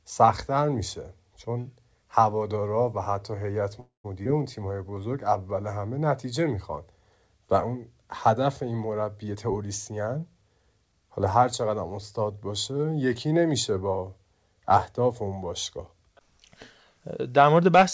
سختتر میشه چون هوادارا و حتی هیئت مدیره اون تیمای بزرگ اول همه نتیجه میخوان و اون هدف این مربی تئوریسین حالا هر چقدر استاد باشه یکی نمیشه با اهداف اون باشگاه در مورد بحث